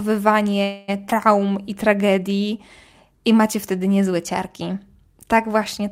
traum i tragedii, i macie wtedy niezłe ciarki. Tak właśnie